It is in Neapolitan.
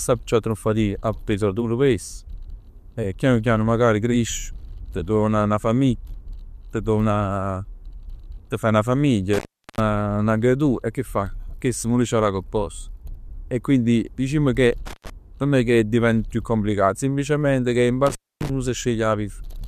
sta picciott nun fatic 'a purtà 'e sord pur p' essa. E chian chian magari cresc, t' truov 'na famigl. T' truov 'na, t' faje 'na famiglia, 'na creatura e che faje? Chest pur c' 'a dà coccos e quindi dicimm che, nun è che diventa chiù complicato, semplicemente che in base uno s' sceglie a vita.